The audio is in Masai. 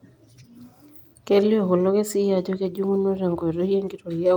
Kelio kulo kesii ajo kejung'uno tenkoitoi enkitoria